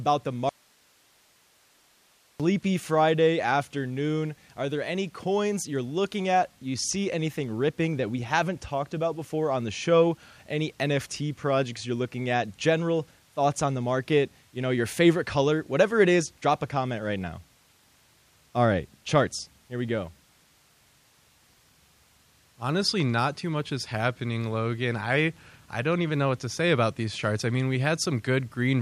about the markets sleepy Friday afternoon? Are there any coins you're looking at? You see anything ripping that we haven't talked about before on the show? Any NFT projects you're looking at? General thoughts on the market, you know, your favorite color, whatever it is, drop a comment right now. All right, charts. Here we go. Honestly, not too much is happening, Logan. I I don't even know what to say about these charts. I mean, we had some good green